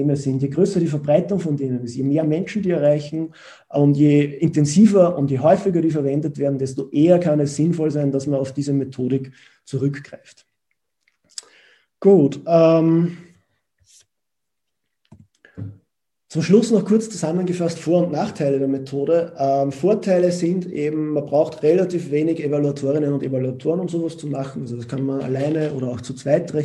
sind, je größer die Verbreitung von denen ist, je mehr Menschen die erreichen und je intensiver und je häufiger die verwendet werden, desto eher kann es sinnvoll sein, dass man auf diese Methodik zurückgreift. Gut. Ähm zum Schluss noch kurz zusammengefasst Vor- und Nachteile der Methode. Ähm, Vorteile sind eben, man braucht relativ wenig Evaluatorinnen und Evaluatoren, um sowas zu machen. Also das kann man alleine oder auch zu zweit recht